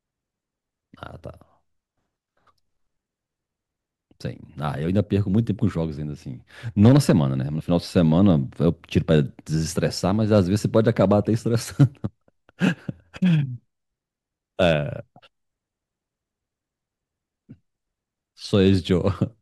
ah, tá. Sim. Ah, eu ainda perco muito tempo com jogos ainda assim. Não na semana, né? No final de semana eu tiro pra desestressar, mas às vezes você pode acabar até estressando. É, sou esse Joe.